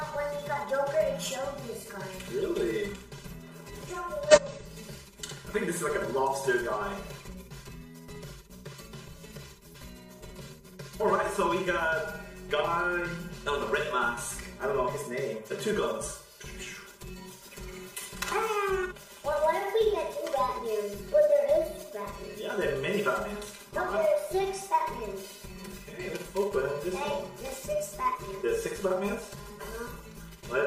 got when we got Joker, it showed this card. Really? I think this is like a lobster guy. Alright, so we got guy on oh, the red mask. I don't know his name. has two guns. Ah. Well, what if we get two Batmans? Well, there is two Batmans. Yeah, there are many Batmans. No, there are six Batmans. Okay, let's open this hey, one. There's six Batmans. There's six Batmans? Uh -huh. Let's